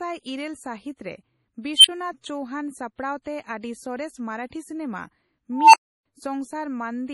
ᱤᱨᱟᱹᱞ ᱥᱟᱹᱦᱤᱛ ᱨᱮ ᱵᱤᱥᱥᱚᱱᱟᱛᱷ ᱪᱳᱣᱦᱟᱱ ᱥᱟᱯᱲᱟᱣᱛᱮ ᱟᱹᱰᱤ ᱥᱚᱨᱮᱥ ᱢᱟᱨᱟᱴᱷᱤ ᱥᱤᱱᱮᱢᱟ ᱥᱚᱝᱥᱟᱨ ᱢᱟᱱᱫᱤ